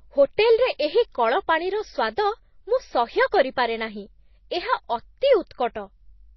ହୋଟେଲରେ ଏହି କଳ ପାଣିର ସ୍ୱାଦ ମୁଁ ସହ୍ୟ କରିପାରେନାହିଁ, ଏହା ଅତି ଉତ୍କଟ।